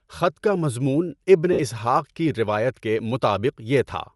خط کا مضمون ابن اسحٰق کی روایت کے مطابق یہ تھا۔